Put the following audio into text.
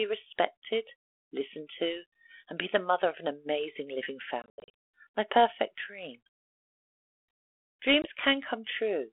respected, listened to, and be the mother of an amazing living family. My perfect dream. Dreams can come true,